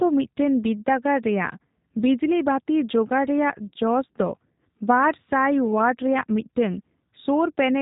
ᱫᱚ ᱢᱤᱫᱴᱟᱝ ᱵᱤᱨᱫᱫᱳᱜᱟᱲ ᱨᱮᱭᱟᱜ ᱵᱤᱡᱞᱤ ᱵᱟᱹᱛᱤ ᱡᱳᱜᱟᱲ ᱨᱮᱭᱟᱜ ᱡᱚᱥᱫᱚ ᱵᱟᱨ ᱥᱟᱭ ᱚᱭᱟᱴ ᱨᱮᱭᱟᱜ ᱢᱤᱫᱴᱟᱝ ᱥᱳᱨᱚ ᱯᱮᱱᱮᱞ